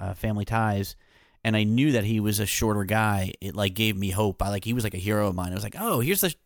uh, Family Ties, and I knew that he was a shorter guy, it like gave me hope. I like he was like a hero of mine. I was like, oh, here's the